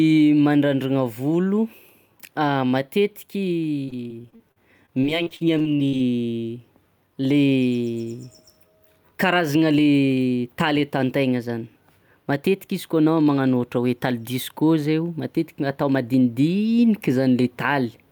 mandrandragna volo matetiky miankigny amin'ny le karazagna le taly atan-taigna zany, matetiky izy koa anao magnano ohatra hoe taly disco zay o matetiky atao madinidiniky zany le taly,